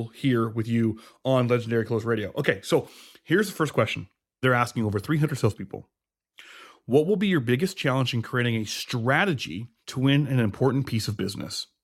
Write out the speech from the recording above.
here with you on Legendary Close Radio. Okay, so here's the first question. They're asking over 300 salespeople. What will be your biggest challenge in creating a strategy to win an important piece of business?